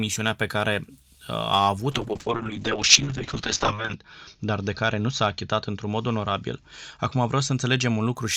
misiunea pe care a avut-o poporului Deu și în Vechiul Testament, dar de care nu s-a achitat într-un mod onorabil. Acum vreau să înțelegem un lucru și